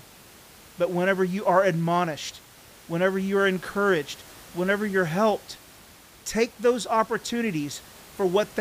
But whenever you are admonished, whenever you are encouraged, whenever you're helped, take those opportunities for what